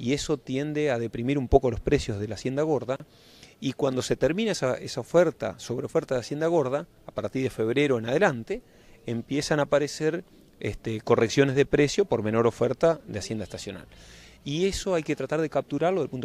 y eso tiende a deprimir un poco los precios de la hacienda gorda. Y cuando se termina esa, oferta sobre oferta de hacienda gorda, a partir de febrero en adelante, empiezan a aparecer este, correcciones de precio por menor oferta de hacienda estacional. Y eso hay que tratar de capturarlo desde el punto